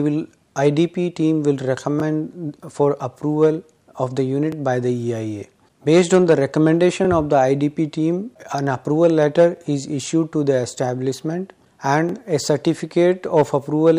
will IDP team will recommend for approval of the unit by the EIA. Based on the recommendation of the IDP team, an approval letter is issued to the establishment and a certificate of approval